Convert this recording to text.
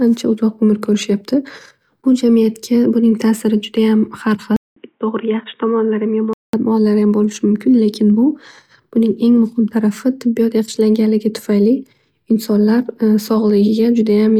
ancha uzoq umr ko'rishyabdi. Bu jamiyatga buning tasiri xar xil. To'g'ri yaxshi tomonlariyam yomon tomonlariyam bo'lishi mumkin lekin bu buning eng yaxshi tomoni tibbiyot yaxshilanganligi sababli insonlar sog'ligiga judayam